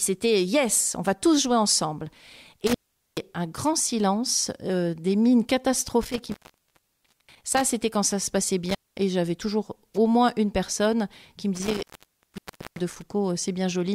c'était yes, on va tous jouer ensemble et un grand silence, euh, des mines catastrophées c'était quand ça se passait bien et j'avais toujours au moins une personne qui me Foucault, euh, c'est bien joli,